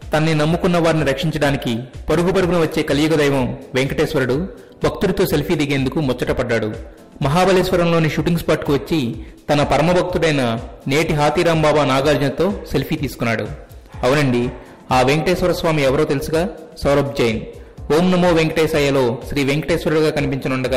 తన్ని నమ్ముకున్న వారిని రక్షించడానికి పరుగు పరుగున వచ్చే కలియుగ దైవం వెంకటేశ్వరుడు భక్తుడితో సెల్ఫీ దిగేందుకు ముచ్చటపడ్డాడు మహాబలేశ్వరంలోని షూటింగ్ స్పాట్కు వచ్చి తన పరమభక్తుడైన నేటి హాతీరాం బాబా నాగార్జునతో సెల్ఫీ తీసుకున్నాడు అవునండి ఆ వెంకటేశ్వర స్వామి ఎవరో తెలుసుగా సౌరభ్ జైన్ ఓం నమో వెంకటేశయ్యలో శ్రీ వెంకటేశ్వరుడుగా కనిపించనుండగా